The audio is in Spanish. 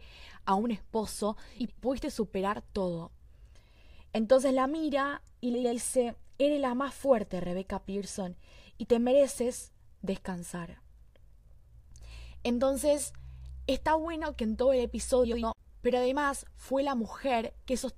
a un esposo y pudiste superar todo. Entonces la mira y le dice, eres la más fuerte, Rebecca Pearson, y te mereces descansar. Entonces, está bueno que en todo el episodio, pero además fue la mujer que sostuvo